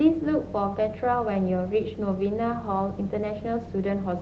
please look for Bertha when you reach Novena Hall International Student